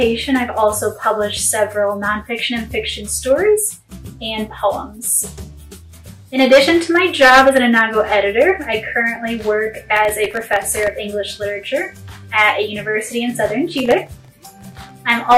I've also published several nonfiction and fiction stories and poems. In addition to my job as an Enago editor, I currently work as a professor of English literature at a university in southern Chile I'm